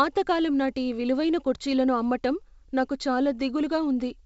పాత కాలం నాటి ఈ విలువైన కుర్చీలను అమ్మటం నాకు చాలా దిగులుగా ఉంది.